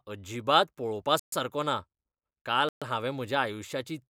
अजिबात पळोवपासारको ना. काल हांवें म्हज्या आयुश्याचीं